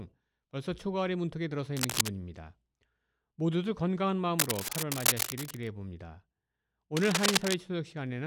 벌써 초가을의 문턱에 들어서 있는 기분입니다. 모두들 건강한 마음으로 8월 맞이하시기를 기대해 봅니다. 오늘 한인사회 추석 시간에는